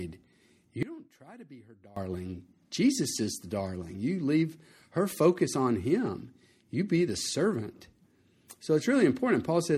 You don't try to be her darling. Jesus is the darling. You leave her focus on him. You be the servant. So it's really important. Paul says,